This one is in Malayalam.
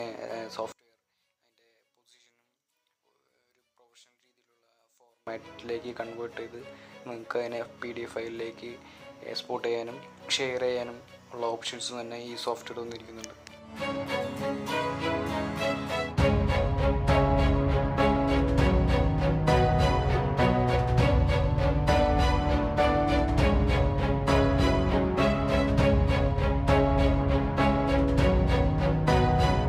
സോഫ്റ്റ്വെയർ അതിൻ്റെ പൊസിഷനും ഒരു പ്രൊഫഷണൽ രീതിയിലുള്ള ഫോർമാറ്റിലേക്ക് കൺവേർട്ട് ചെയ്ത് നിങ്ങൾക്ക് അതിനെ എഫ് പി ഡി ഫയലിലേക്ക് എക്സ്പോർട്ട് ചെയ്യാനും ഷെയർ ചെയ്യാനും ഉള്ള ഓപ്ഷൻസ് തന്നെ ഈ സോഫ്റ്റ്വെയർ വന്നിരിക്കുന്നുണ്ട്